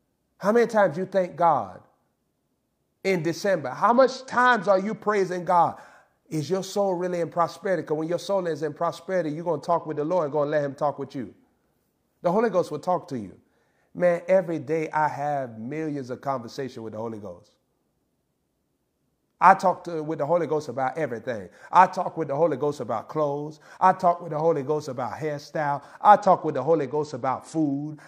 How many times you thank God in December? How much times are you praising God? Is your soul really in prosperity? Because when your soul is in prosperity, you're going to talk with the Lord and going to let him talk with you. The Holy Ghost will talk to you. Man, every day I have millions of conversation with the Holy Ghost. I talk to, with the Holy Ghost about everything. I talk with the Holy Ghost about clothes. I talk with the Holy Ghost about hairstyle. I talk with the Holy Ghost about food.